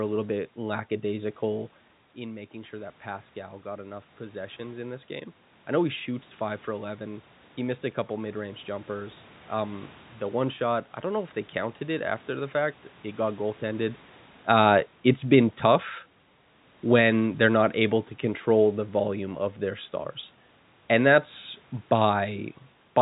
a little bit lackadaisical in making sure that Pascal got enough possessions in this game. I know he shoots 5 for 11. He missed a couple mid range jumpers. Um, the one shot, I don't know if they counted it after the fact. It got goaltended. Uh, it's been tough when they're not able to control the volume of their stars. And that's by